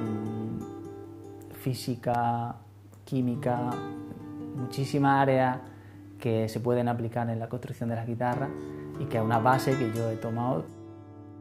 mm, física, química, muchísimas áreas que se pueden aplicar en la construcción de la guitarra y que es una base que yo he tomado